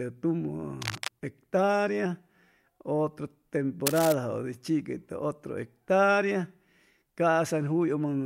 tumʉ hectarea otro temporadajʉ hʉy chiquetʉ otro hectarea ca'sa ʉn juyʉŋmaŋʉ